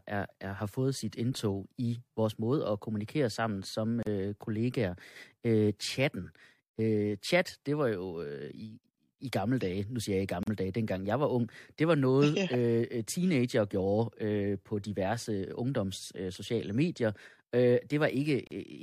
er, er, har fået sit indtog i vores måde at kommunikere sammen som øh, kollegaer. Øh, chatten. Øh, chat, det var jo øh, i, i gamle dage, nu siger jeg i gamle dage, dengang jeg var ung, det var noget, øh, teenager gjorde øh, på diverse ungdoms øh, sociale medier. Øh, det var ikke øh, en